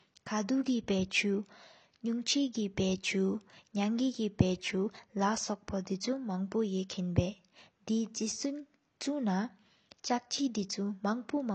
ཁ་འཛད་མཁན་བརྟེན་བར་ཨི་གྱི་བཏེངས་ཆེན་པོ། སྙིང་གཡོགས་ཀྱི་གདོང་ནང་གི་བཀྲ་བཏོད་དེ་གྱི་བཞིན་ཡོད། ལས་སྒོགས་པོ་དངོས་སྤྱོད་འདི་མང་པོ་མེད། དེ་ཆེན་ངའི་མིང་ངོས་ངོབ་ཅེས་ཞིག་གནས་ཡོད།